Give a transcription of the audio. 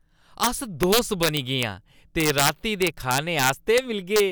अस दोस्त बनी गे आं ते राती दे खाने आस्तै मिलगे।